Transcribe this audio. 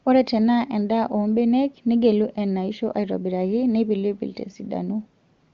Ore tenaa endaa oombenek nigelu enaishio aitobiraki neipilipil tesidano.